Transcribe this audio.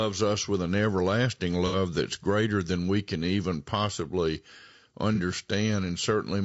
loves us with an everlasting love that's greater than we can even possibly understand and certainly